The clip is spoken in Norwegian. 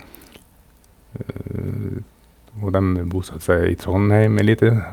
Og dem bosatte seg i Trondheim ei liten